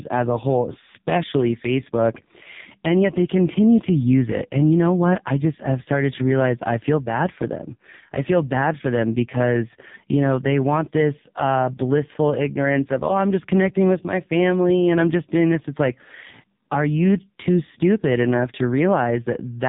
as a whole, especially Facebook. And yet they continue to use it. And you know what? I just have started to realize I feel bad for them. I feel bad for them because, you know, they want this uh, blissful ignorance of, oh, I'm just connecting with my family and I'm just doing this. It's like, are you too stupid enough to realize that that